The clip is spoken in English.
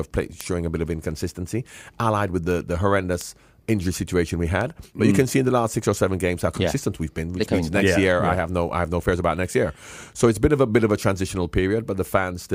of play, showing a bit of inconsistency, allied with the, the horrendous injury situation we had. But mm. you can see in the last six or seven games how consistent yeah. we've been, which means next yeah, year yeah. I have no I have no fears about next year. So it's a bit of a bit of a transitional period, but the fans still